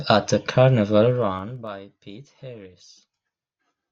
at a carnival run by Pete Harris.